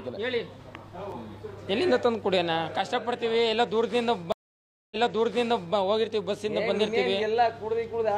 ಅದಕ್ಕೆ ಹೇಳಿ ಎಲ್ಲಿಂದ ತಂದು ಕುಡಿಯೋಣ ಕಷ್ಟಪಡ್ತೀವಿ ಎಲ್ಲ ದೂರದಿಂದ ಹೋಗಿರ್ತೀವಿ ಬಸ್ಸಿಂದ ಬಂದಿರ್ತೀವಿ ಎಲ್ಲ